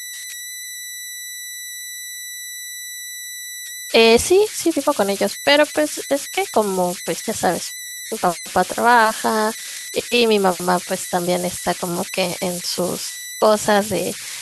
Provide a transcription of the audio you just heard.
Eh, sí, sí, vivo con ellos, pero pues es que como, pues ya sabes, mi papá trabaja y, y mi mamá pues también está como que en sus cosas de,